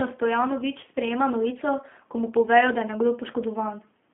Stojanović sprejme novico, ko mu povejo, da je nekdo poškodovan?